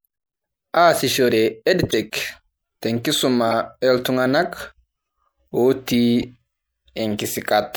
Aasishore Ed Tech tenkisuma ooltung'anak ooti inkisikat.